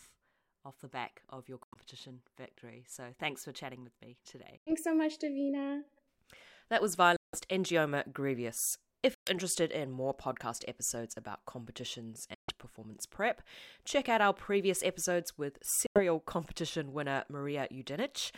off the back of your competition victory. So thanks for chatting with me today. Thanks so much, Davina. That was violinist Njioma Grevious. If interested in more podcast episodes about competitions and performance prep, check out our previous episodes with serial competition winner Maria Ioudenitch,